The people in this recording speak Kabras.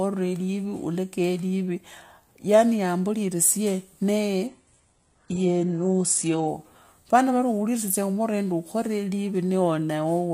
ukhorre livi yani yamburirisye nl yee lusyiewoo atana vari ewe urilisyewo esye khuvoore vori ukhore livi vovi okhore